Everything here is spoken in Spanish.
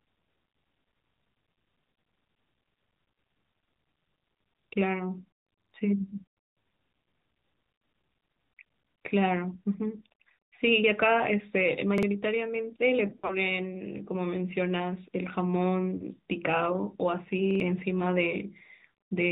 Claro. sí Claro. ujú. Sí, y acá este, mayoritariamente le ponen, como mencionas, el jamón picado o así encima de,